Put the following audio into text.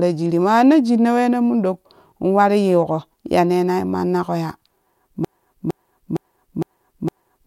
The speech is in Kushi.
ta jjiri maa ti jir weeno mundok wa te yinƙo ya wenai mannaƙo ya man